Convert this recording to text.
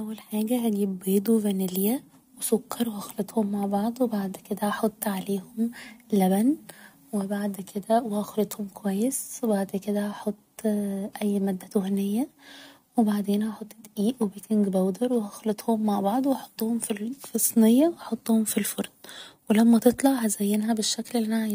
اول حاجة هجيب بيض وفانيليا و سكر و نخلطهم مع بعض و بعد كده نحط عليهم لبن و بعد كده و هخلطهم كويس و بعد كده نحط اي مادة دهنية و بعدين هحط دقيق و بيكينج بودر و هخلطهم مع بعض و هحطهم في صنية و هحطهم في الفرن و لما تطلع هزينها بالشكل اللي أنا عايزاه